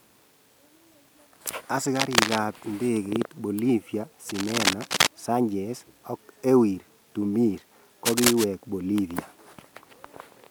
asigariik ap indegeit Bolivia Ximena Sanchez ag Erwin Tumiri kogiweg Bolivia